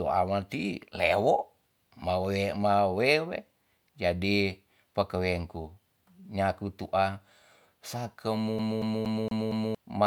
tuama ti lewo ma we- ma wewe. jadi pakeweng ku nyaku tu'a sake mu